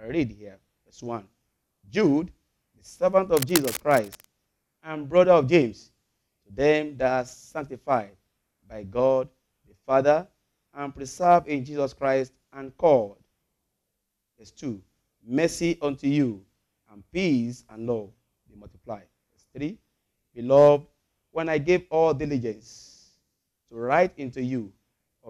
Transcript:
I read here, verse 1. Jude servant of Jesus Christ, and brother of James, to them that are sanctified by God the Father, and preserved in Jesus Christ, and called. Verse 2 Mercy unto you, and peace and love be multiplied. Verse 3 Beloved, when I gave all diligence to write unto you of